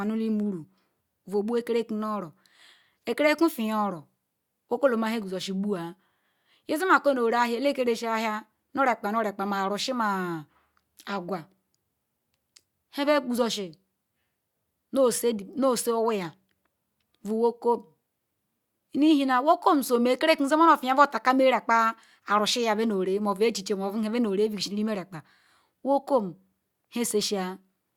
uru vu ogbu-ekerkun nu-oro. ekerekun nfe yo-oro wokoloma hen ogwusosi gbua isimako nu ore-ahia eleke resiahia nu rukpa nu rukpa ma-Arusie ma Aqwa nheve quzosi noseowuyam bu wokom ihena wokom zume ekerekun zimana aveya ba atakama rakpa Arusiyam venu-ore muve ecluche muve nhe ven viesi nu ime rukpa. wokom bu nhe shisia